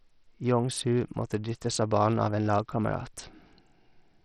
Yong-su måtte dyttes av banen av en lagkamerat.